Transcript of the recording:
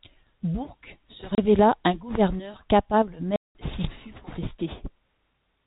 Bourke se révéla un gouverneur capable même s'il fut contesté.